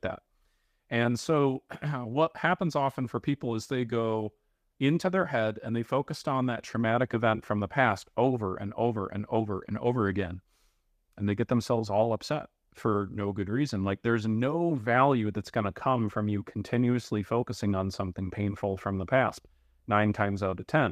that. And so, what happens often for people is they go, into their head and they focused on that traumatic event from the past over and over and over and over again. And they get themselves all upset for no good reason. Like there's no value that's going to come from you continuously focusing on something painful from the past nine times out of 10.